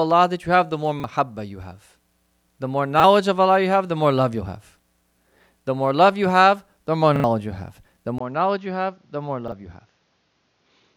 Allah that you have, the more mahabba you have. The more knowledge of Allah you have, the more love you have. The more love you have, the more knowledge you have. The more knowledge you have, the more love you have.